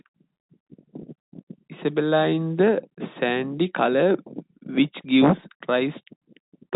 isabelline, the sandy colour which gives rise